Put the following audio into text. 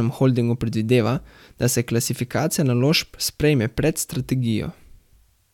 holdingu predvideva, da se klasifikacija naložb sprejme pred strategijo.